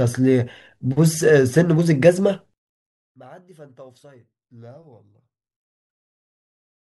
اصل بص آه، سن بوز الجزمه معدي فانت اوف سايد لا والله